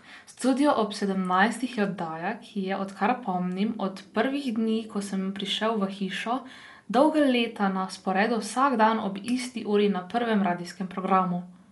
Studio ob sedemnajstih je oddaja, ki je, odkar pomnim, od prvih dni, ko sem prišel v hišo, dolga leta na sporedu vsak dan ob isti uri na prvem radijskem programu.